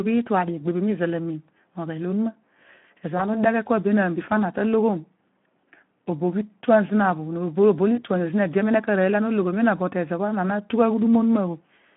unogho hobo bho ituan zina peedi obhel,